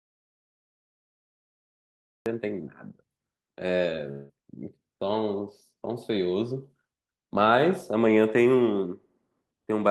não tem nada. só uns- só uns feioso. Mas amanhã tem um, tem um